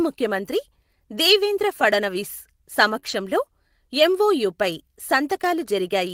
ఉపముఖ్యమంత్రి దేవేంద్ర ఫడణవీస్ సమక్షంలో ఎంఓయూపై సంతకాలు జరిగాయి.